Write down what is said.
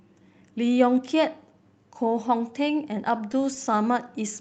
Lee Yong Kiat Koh Hong Teng and Abdul Samad